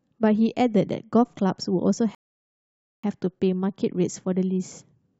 but he added that golf clubs would also have to pay market rates for the lease